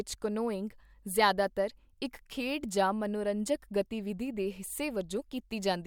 ਵਿੱਚ ਕਨੋਇੰਗ ਜ਼ਿਆਦਾਤਰ ਇੱਕ ਖੇਡ ਜਾਂ ਮਨੋਰੰਜਕ ਗਤੀਵਿਧੀ ਦੇ ਹਿੱਸੇ ਵਜੋਂ ਕੀਤੀ ਜਾਂਦੀ